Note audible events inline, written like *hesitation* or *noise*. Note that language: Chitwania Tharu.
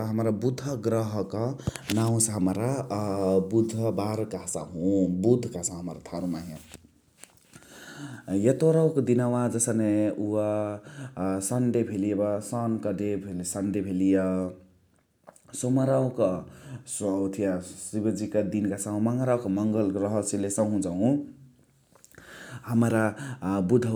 बुध गर्हक नाउ से हमरा *hesitation* बुधबार कह्सहु । बुध कह्सहु हमरा थारु माहे । *noise* एतोरउक दिनवा जसने उव *hesitation* सन्डे भेलिय *noise* सुन क डे भेलिय सन्डे । सोमराउक *noise* ओथिया सिबजी क दिन कह्सहु । मङरावा क ,मङल गर्ह से लेसहु जउ *noise* हमरा बुधउवा